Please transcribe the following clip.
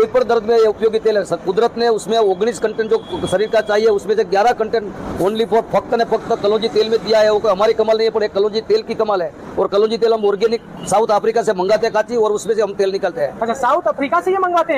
पर શરીરના કોઈ उपयोगी तेल है कुदरत ने उसमें ओगनीस कंटेंट जो शरीर का चाहिए उसमें से 11 कंटेंट ओनली फॉर फक्त ने फक्त कलौजी तेल में दिया है वो हमारी कमाल नहीं है पर एक कलौजी तेल की कमाल है और कलौजी तेल हम ऑर्गेनिक साउथ अफ्रीका से मंगाते हैं काची और उसमें से हम तेल निकलते हैं अच्छा साउथ अफ्रीका से ये मंगवाते